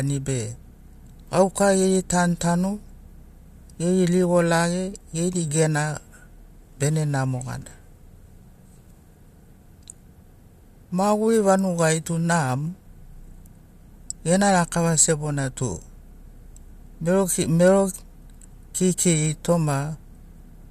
be gauka geri tantanu geri ligo lage geri gena bena namo gana maguri vanugai tu namo gena rakava sebona tu mero mero keikeiri toma